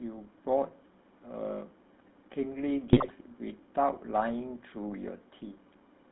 you bought a kingly gift without lying through your teeth